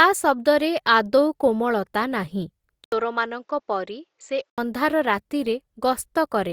ଶଦ୍ଦରେ ଆଦୌ କୋମଳତା ନାହିଁ, ଚୋରମାନଙ୍କ ପରି ସେ ଅନ୍ଧାର ରାତିରେ ଗସ୍ତ କରେ ।